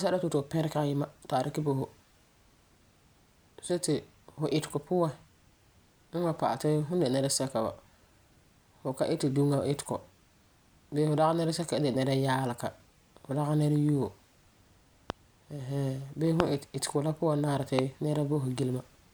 sɛla ti fu yeti fu pɛ̃regɛ ayima ti a dikɛ bo fu. See ti fu itegɔ puan wan pa'alɛ ti fum n de nɛresɛba wa, fu ka iti duŋa itegɔ bii fu dagi nɛresɛka n de nɛreyaalega bii nɛrewoo. Ɛɛn hɛɛn. Bii fum n iti, fu itegɔ la puan nari ti nɛra bo fu gilema.